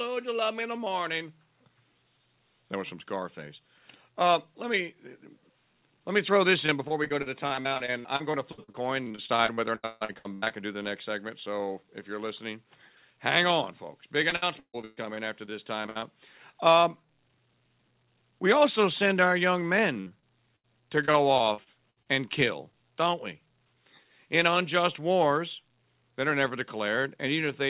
You love me in the morning. That was from Scarface. Uh, let me let me throw this in before we go to the timeout, and I'm going to flip a coin and decide whether or not I'm going to come back and do the next segment. So if you're listening, hang on, folks. Big announcement will be coming after this timeout. Um, we also send our young men to go off and kill, don't we? In unjust wars, that are never declared. And even if they